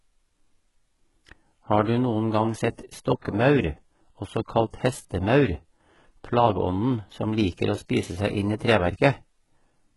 Har du noen gang sett stokkmaur , også kalt hestemaur , plageånden som liker å spise seg inn i treverket?